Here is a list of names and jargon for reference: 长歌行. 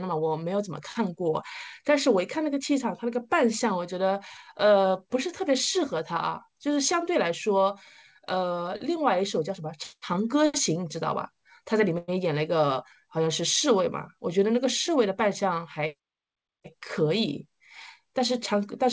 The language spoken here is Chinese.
的嘛，我没有怎么看过，但是我一看那个气场，他那个扮相，我觉得，呃，不是特别适合他啊。就是相对来说，呃，另外一首叫什么《长歌行》，你知道吧？他在里面演了一个好像是侍卫嘛，我觉得那个侍卫的扮相还，但是长，但